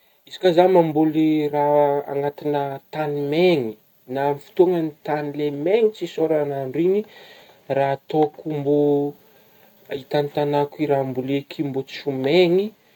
Izy ka zah mamboly raha anatigna tagny maigny na amin'gny le fotoagna tagny le maigny tsisy ôran'andro igny, raha ataoko itantagnako raha amboleko io mbô tsy ho maigny